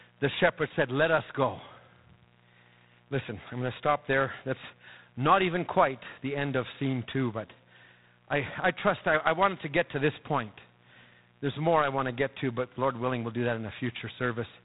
the shepherd said, Let us go. Listen, I'm going to stop there. That's not even quite the end of scene two, but I, I trust I, I wanted to get to this point. There's more I want to get to, but Lord willing, we'll do that in a future service.